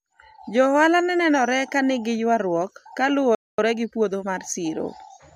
jo ohala ne nenore ka nigi ywaruok kaluwore gi puodho mar siro